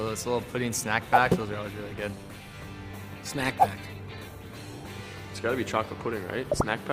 those little pudding snack packs, those are always really good. Snack pack. It's gotta be chocolate pudding, right? Snack